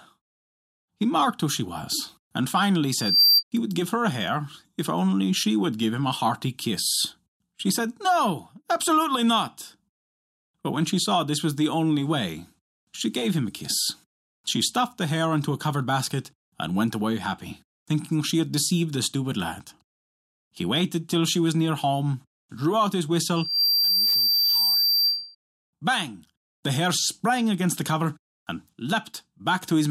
He marked who she was, and finally said he would give her a hare if only she would give him a hearty kiss. She said, No, absolutely not. But when she saw this was the only way, she gave him a kiss. She stuffed the hare into a covered basket and went away happy, thinking she had deceived the stupid lad. He waited till she was near home, drew out his whistle, and whistled hard. Bang! The hare sprang against the cover and leapt back to his